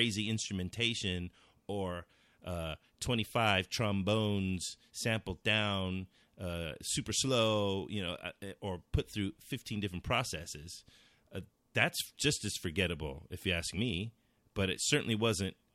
crazy instrumentation or uh, 25 trombones sampled down uh, super slow, you know, uh, uh, or put through 15 different processes. Uh, that's just as forgettable, if you ask me. But it certainly wasn't